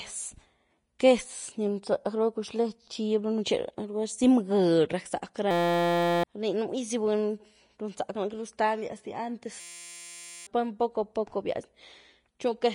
quéez ni riunzáck rabá cul xlech chiv, ni riuntxe rabá rzim-gëly rakzack ni núgy zy buny riunzack rany queity rú ztaliazdy, antes pát poco a poco bíaz-ny, txi nú quéez